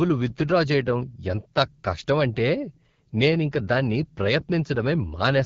Withdraw చేయడం ఎంత కష్టమంటే, నేనింక దాన్ని ప్రయత్నించడమే మానేస్తాను.